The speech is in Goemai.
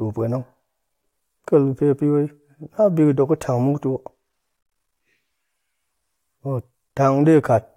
to pa̱nang ka̱l pe ma̱pin na a bi ga̱dok ga̱ tang muk tuhok tang de kat,